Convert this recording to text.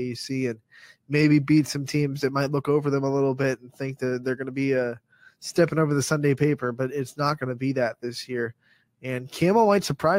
MVAC and maybe beat some teams that might look over them a little bit and think that they're going to be a stepping over the Sunday paper, but it's not going to be that this year. And Camo might surprise